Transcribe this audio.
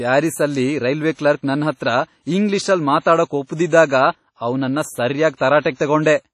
ಪ್ಯಾರಿಸ್ಸಲ್ಲಿ railway clerk ನನ್ಹತ್ರ ಇಂಗ್ಲಿಷಲ್ಲ್ ಮಾತಾಡೋಕ್ ಒಪ್ದಿದ್ದಾಗ ಅವ್ನನ್ನ ಸರ್ಯಾಗ್ ತರಾಟೆಗ್ ತಗೊಂಡೆ,